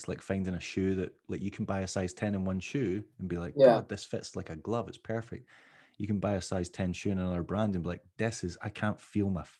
like finding a shoe that like you can buy a size 10 in one shoe and be like, yeah. God, this fits like a glove. It's perfect. You can buy a size 10 shoe in another brand and be like, this is I can't feel my